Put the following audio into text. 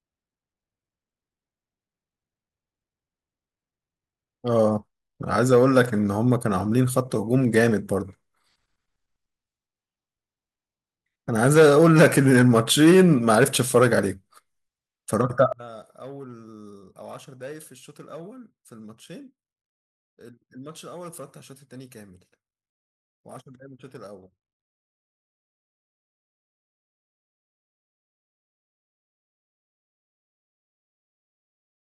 اه عايز أقول لك إن هما كانوا عاملين خط هجوم جامد برضه أنا عايز أقول لك إن الماتشين ما عرفتش أتفرج عليهم اتفرجت على اول او عشر دقايق في الشوط الاول في الماتشين الماتش الاول اتفرجت على الشوط التاني كامل وعشر دقايق من الشوط الاول